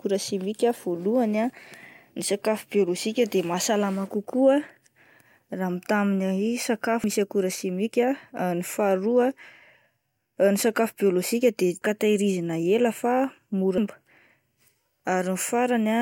akora simika voalohany ah: ny sakafo biôlojika dia mahasalama kokoa raha mitaha amin'ny sakafo misy akora simika, ny faharoa ah ny sakafo biôlojika dia afaka tehirizina ela fa mora simba ary ny farany ah